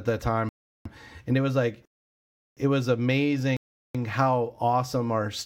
that time, and it was like it was amazing how awesome our